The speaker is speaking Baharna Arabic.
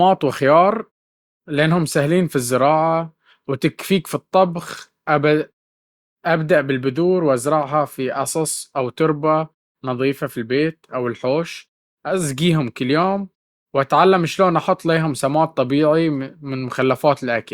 طماطم وخيار، لأنهم سهلين في الزراعة وتكفيك في الطبخ. أبدأ بالبذور، وأزرعها في أصص أو تربة نظيفة في البيت أو الحوش. أسقيهم كل يوم، وأتعلم شلون أحط لهم سماد طبيعي من مخلفات الأكل.